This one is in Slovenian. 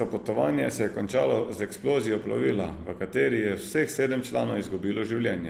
potovanje se je končalo z eksplozijo plovila, v kateri je vseh sedem članov izgubilo življenje.